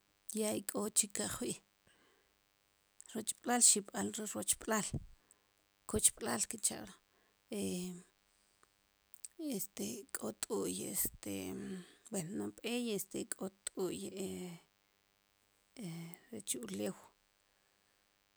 ya ik'o chik ajwi' rochb'laal xib'al ri rochb'laal kochb'laal kin cha lo i este k'o t'u'y este buen nab'ey este k'o t'u'y rech ulew